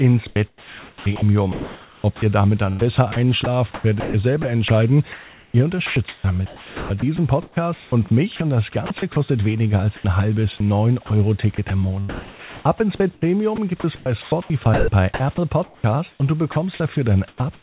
ins Bett Premium. Ob ihr damit dann besser einschlaft, werdet ihr selber entscheiden. Ihr unterstützt damit aber diesen Podcast und mich und das Ganze kostet weniger als ein halbes 9-Euro-Ticket im Monat. Ab ins Bett Premium gibt es bei Spotify und bei Apple Podcast und du bekommst dafür dein Ab